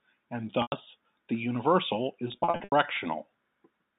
and thus the universal is bidirectional.